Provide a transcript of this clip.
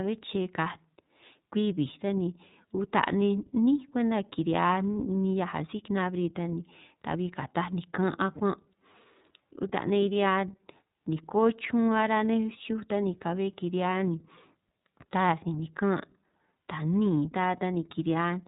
be'é che kaj, kwi bij ta ni uta' nej 'nín kwenta kiri'hia nihiaj a' síj kinabri ta ni tabi kataj nikanj akuan', uta' nej ri'hia niko chun ara nej siu ta ni ka'be kirihia ni ta sij nikan' ta níin ta ta ni kiri'hia,